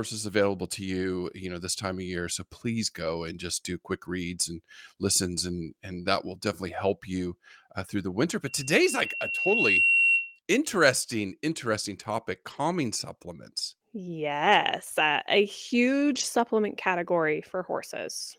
available to you, you know, this time of year. So please go and just do quick reads and listens, and and that will definitely help you uh, through the winter. But today's like a totally interesting, interesting topic: calming supplements. Yes, uh, a huge supplement category for horses.